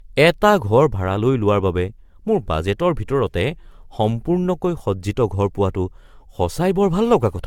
এটা ঘৰ ভাড়ালৈ লোৱাৰ বাবে মোৰ বাজেটৰ ভিতৰতে সম্পূৰ্ণকৈ সজ্জিত ঘৰ পোৱাটো সঁচাই বৰ ভাললগা